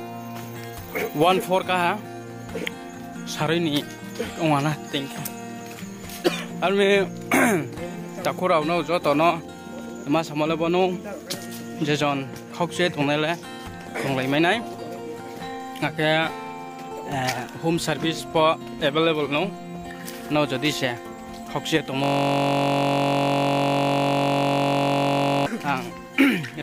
one four cả ha sari ni ông anh tính anh mình chắc cô nào nó cho tao nó mà sao mà lấy bỏ nó giờ chọn खावसे थंनायलाय home service प available नौ नौ जदि से खावसे थमरंखे आं